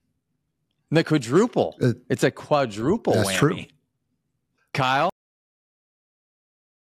And the quadruple. Uh, it's a quadruple that's whammy. True. Kyle,